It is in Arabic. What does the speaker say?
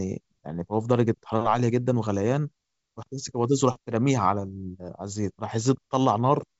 يعني يعني هو في درجه حراره عاليه جدا وغليان رحت ماسك البطاطس ورحت راميها على ال- على الزيت راح الزيت طلع نار